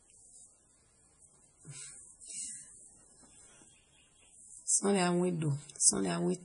'Sorle-a 'we-eh :due', 'sorle-a 'we